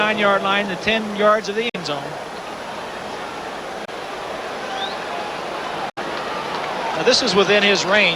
49-yard line, the 10 yards of the end zone. Now, this is within his range.